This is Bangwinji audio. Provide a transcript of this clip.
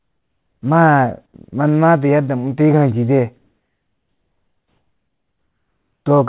maa mani a mati yadda mwa tikang chi tiye. To